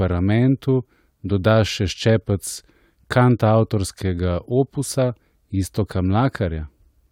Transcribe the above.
temperamentu dodaš še ščepec kantavtorskega opusa Iztoka Mlakarja?